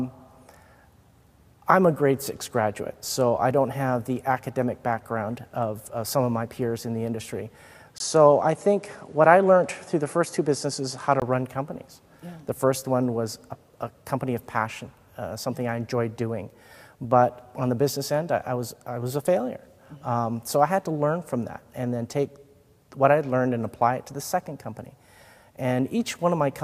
I'm a grade six graduate, so I don't have the academic background of, some of my peers in the industry. So I think what I learned through the first two businesses how to run companies. Yeah. The first one was a, a company of passion, uh, something I enjoyed doing. But on the business end, I, I was, I was a failure. Um, so I had to learn from that and then take what I had learned and apply it to the second company. And each one of my